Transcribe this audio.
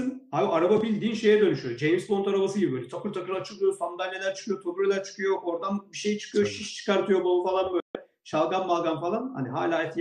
dersin? Abi araba bildiğin şeye dönüşüyor. James Bond arabası gibi böyle takır takır açılıyor. Sandalyeler çıkıyor, tabureler çıkıyor. Oradan bir şey çıkıyor, şiş çıkartıyor baba falan böyle. Şalgam malgam falan. Hani hala et